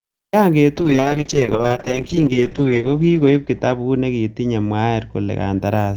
"Kiayan ketuyen ak ichek,"kobaten kin ketuye kokikoib kitabut nekitinye mwaet kole kandarasi.